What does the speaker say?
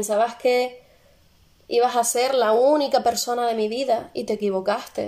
pensabas que ibas a ser la única persona de mi vida y te equivocaste.